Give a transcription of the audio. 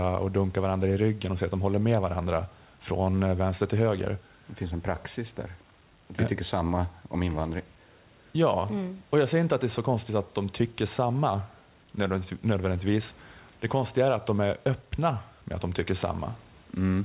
bara och dunkar varandra i ryggen och säger att de håller med varandra. Från vänster till höger. Det finns en praxis där. Att vi tycker samma om invandring. Ja, mm. och jag säger inte att det är så konstigt att de tycker samma nödvändigtvis. Det konstiga är att de är öppna med att de tycker samma. Mm.